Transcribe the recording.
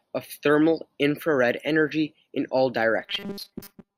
of thermal infrared energy in all directions.